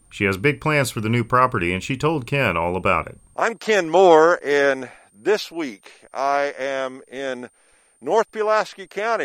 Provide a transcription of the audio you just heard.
She has big plans for the new property, and she told Ken all about it. I'm Ken Moore, and this week I am in North Pulaski County,